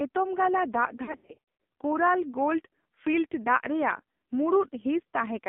ᱵᱮᱛᱚᱢᱜᱟᱞᱟ ᱫᱟᱜᱫᱷᱟᱨᱮ Kolar gold field ᱫᱟᱜ ᱨᱮᱭᱟᱜ ᱢᱩᱬᱩᱫ ᱦᱤᱥ ᱛᱟᱦᱮ